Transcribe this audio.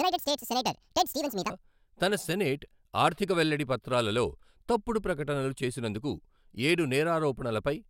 United states senator Ted Stevens మీద తన senate ఆర్థిక వెల్లడి పత్రాలలో తప్పుడు ప్రకటనలు చేసినందుకు ఏడు నేరారోపణలపై